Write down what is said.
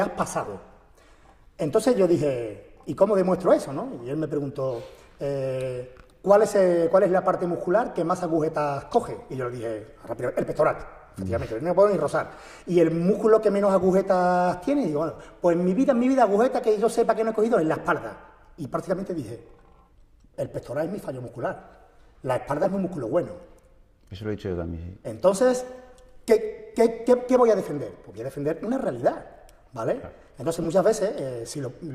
has pasado. Entonces yo dije, ¿y cómo demuestro eso, no? Y él me preguntó, ¿cuál, es, ¿cuál es la parte muscular que más agujetas coge? Y yo le dije, el pectoral efectivamente, no puedo ni rozar. Y el músculo que menos agujetas tiene, digo, bueno, pues en mi vida, en mi vida, agujeta que yo sepa que no he cogido es la espalda. Y prácticamente dije, el pectoral es mi fallo muscular, la espalda es mi músculo bueno. Eso lo he dicho yo también, Entonces, ¿qué, voy a defender? Pues voy a defender una realidad, ¿vale? Entonces, muchas veces, eh, si lo,